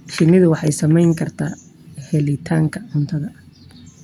Shinnidu waxay saamayn kartaa helitaanka cuntada.